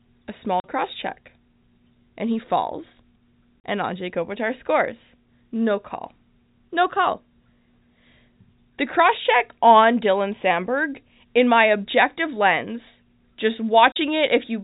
a small cross check. And he falls, and Anze Kopitar scores. No call. No call. The cross check on Dylan Samberg, in my objective lens, just watching it, if you